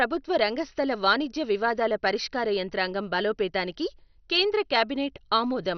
ప్రభుత్వ రంగ సంస్థల వాణిజ్య వివాదాల పరిష్కార యంత్రాంగం బలోపేతానికి కేంద్ర కేబినెట్ ఆమోదం